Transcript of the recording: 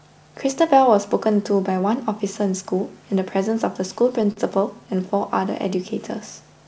Christabel was spoken to by one officer in school in the presence of the school principal and four other educators